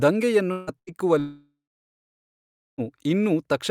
ದಂಗೆಯನ್ನು ಹತ್ತಿಕ್ಕುವಲ್ಲಿ ಇನ್ನೂ